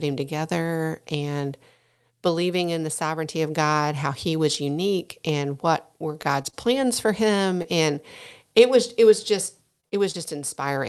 him together and believing in the sovereignty of God, how he was unique and what were God's plans for him and it was it was just it was just inspiring.